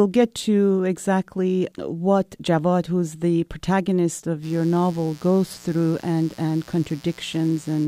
get to exactly what Javad, who's the protagonist of your novel, goes through and, and contradictions and